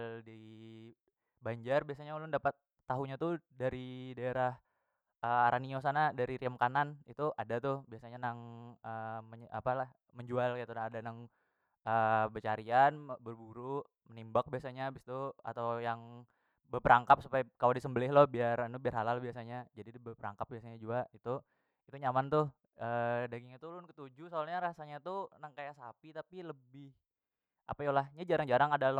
di banjar biasanya ulun dapat tahu nya tu dari daerah ranio sana dari riem kanan itu ada tu biasanya nang apalah menjual ketu nah ada nang becarian berburu menimbak biasanya bistu atau yang beperangkap supaya kawa disembelih lo biar- biar halal biasanya jadi beperangkap biasanya jua itu- itu nyaman tuh dagingnya ulun ketuju soalnya rasanya tu nang kaya sapi tapi lebih apa yo lah nya jarang- jarang ada